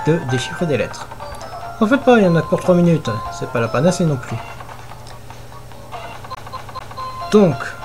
de déchiffrer des lettres. En fait pas, il y en a pour 3 minutes. C'est pas la panacée non plus. Donc,